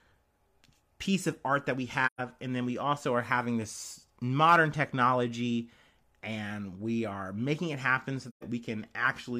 piece of art that we have, and then we also are having this modern technology, and we are making it happen so that we can actually